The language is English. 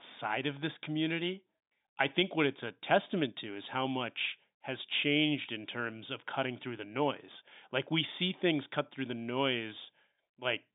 outside of this community. I think what it's a testament to is how much has changed in terms of cutting through the noise. Like we see things cut through the noise like